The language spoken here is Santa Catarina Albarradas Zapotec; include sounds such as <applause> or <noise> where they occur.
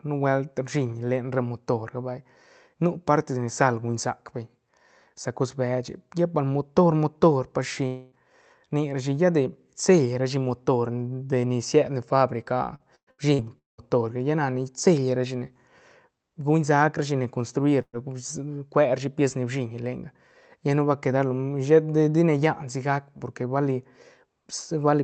nu buelt rshiñ len ra motor vay nu partes ni sal guñ sac beñ sa cos beche lla pa bal motor- motor pa shiñ rni rashi lla de rseil rashi motor de ni sied ne fabrica ah bshiñ pa motorga lla ni rsel rashi guñ sac ra shine construir <unintelligible> cue rashi pies ni bshiñ lenga ya no va a quedar lo sheta di- di ne llan sigac porque bali bs bali